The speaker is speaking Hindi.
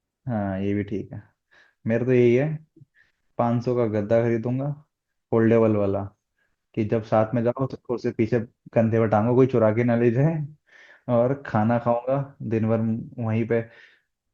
हाँ ये भी ठीक है मेरा तो यही है 500 सौ का गद्दा खरीदूंगा फोल्डेबल वाला कि जब साथ में जाओ तो उसे पीछे कंधे पर टांगो कोई चुरा के ना ले जाए और खाना खाऊंगा दिन भर वहीं पे